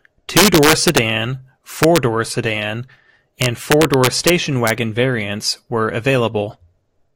Two-door sedan, four-door sedan, and four-door station wagon variants were available.